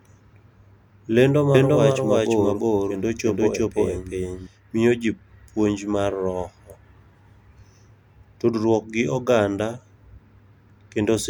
Lendo mar wach mabor kendo chopo e piny, miyo ji puonj mar roho. Tudruok gi oganda kendo